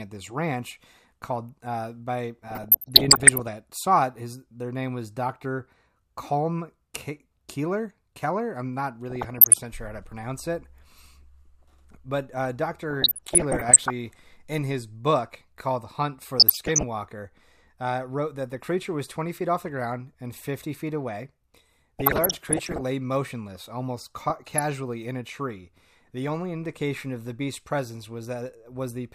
at this ranch called uh, by uh, the individual that saw it. His their name was Doctor Colm Keeler Keller. I'm not really 100 percent sure how to pronounce it, but uh, Doctor Keeler actually in his book called Hunt for the Skinwalker, uh, wrote that the creature was 20 feet off the ground and 50 feet away. The large creature lay motionless, almost ca- casually in a tree. The only indication of the beast's presence was that was the